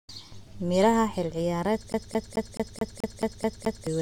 Miraha xilli ciyaareedkan waa